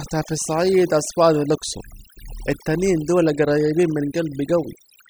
روحتها في الصعيد اصوان والاجصر، التنين دولة جريبين من جلبي جوي